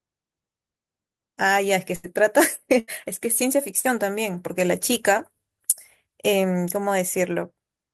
Ah, ya, es que se trata, es que es ciencia ficción también, porque la chica, em, ¿cómo decirlo?